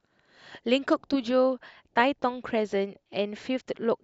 Lengkok Tujoh Tai Thong Crescent and Fifth Lok